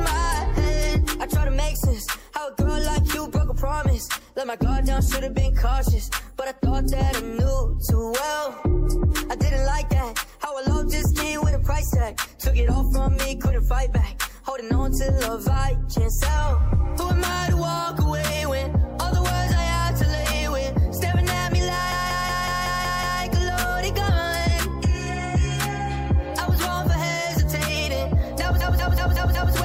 Let my guard down, should've been cautious, but I thought that I knew too well. I didn't like that, how a love just came with a price tag. Took it all from me, couldn't fight back, holding on to love I can't sell.